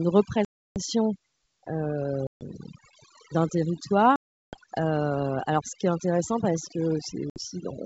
une représentation d'un territoire. alors, ce qui est intéressant, parce que c'est aussi, on